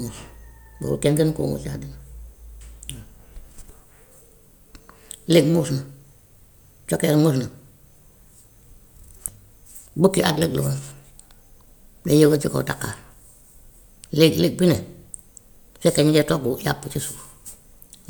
muus loolu kenn gënu koo muus si àddina waa. Lëg muus na, cokkeer muus na, bukki ak lëg la woon, ñu yéeg ba si kaw daqaar, léegi lëg bi ne fekk ñu ngay togg yàpp ci suuf